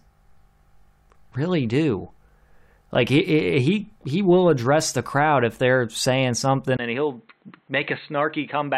really do. Like he he he will address the crowd if they're saying something, and he'll make a snarky comeback